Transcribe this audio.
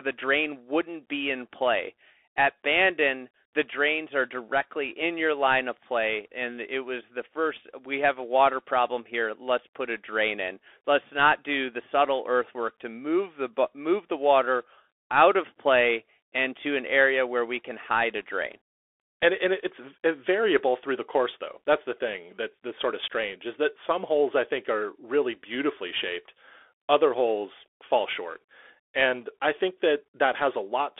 the drain wouldn't be in play. At Bandon, the drains are directly in your line of play. And it was the first, we have a water problem here. Let's put a drain in. Let's not do the subtle earthwork to move the, move the water out of play and to an area where we can hide a drain and and it's variable through the course though that's the thing that's that's sort of strange is that some holes i think are really beautifully shaped other holes fall short and i think that that has a lot